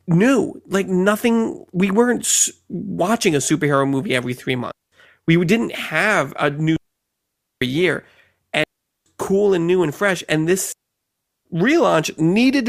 new. Like nothing, we weren't watching a superhero movie every three months. We didn't have a new every year, and cool and new and fresh. And this relaunch needed to